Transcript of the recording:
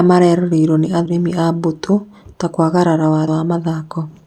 mareroreirwo nĩ athũrimi a mbũtũ ta kwagarara watho wa mathako